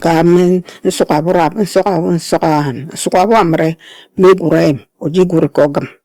ka em esuk abhra nsuka bho a mire mma egura eyim oji gure ka ogim.